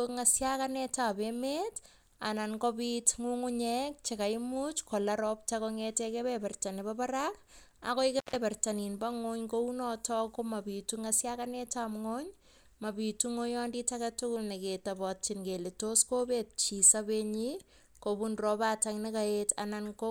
ng'ashakanetab emet anan kobit ng'ung'unyek chekaimuch kola ropta kong'ete kebeberta nebo barak ako kebeberta ninbo ng'wony. kou notok komabitu ng'ashakanetab ng'wony mabitu ng'oiyondit agetugul neketobotchin kele tos kobet chi sobenyoi kobun ropatak anan ko